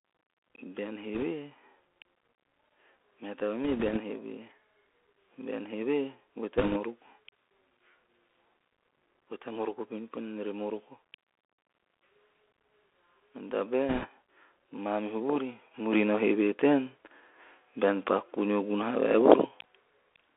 Bean heve. goe tea moroko. Goe tea moroko pinopino ean re morko, men tabal, manihu vuri murino heve tean, bean pa kunio gunaha vaevuru